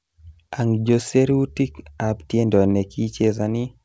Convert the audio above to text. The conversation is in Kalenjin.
angjo serutik ab tiendo nekichezani